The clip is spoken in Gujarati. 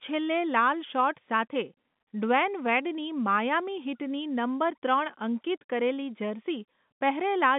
છેલ્લે લાલ શોર્ટ્સ સાથે ડ્વેન વેડની માયામી હીટની નંબર ત્રણ અંકિત કરેલી જર્સી પહેરેલા